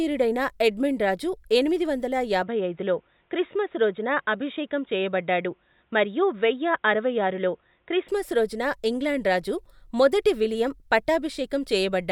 అమరవీరుడైన Edmund రాజు ఎనిమిది వందల యాభై ఐదులో క్రిస్మస్ రోజున అభిషేకం చేయబడ్డాడు మరియు వెయ్య అరవైఆరులో క్రిస్మస్ రోజున ఇంగ్లాండ్ రాజు మొదటి విలియం పట్టాభిషేకం చేయబడ్డాడు.